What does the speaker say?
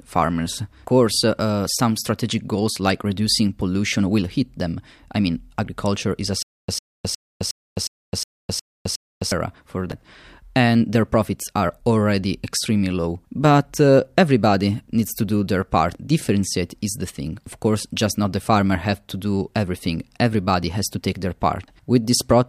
farmers. Of course, uh, some strategic goals like reducing pollution will hit them. I mean, agriculture is a sector serra, for that and their profits are already extremely low. But uh, everybody needs to do their part. Differentiate is the thing. Of course, just not the farmer have to do everything. Everybody has to take their part. With this protest